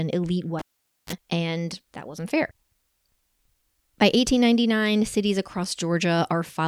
elite white and that wasn't fair. By 1899, cities across Georgia are